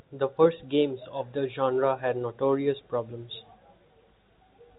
The first games of the genre had notorious problems.